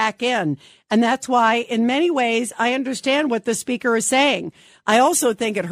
back in. And that's why, in many ways, I understand what the speaker is saying. I also think it